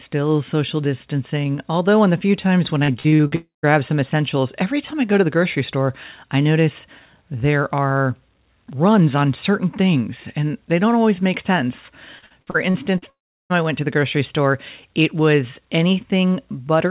still social distancing. Although, on the few times when I do go grab some essentials, every time I go to the grocery store, I notice there are runs on certain things and they don't always make sense. For instance, I went to the grocery store, it was anything butter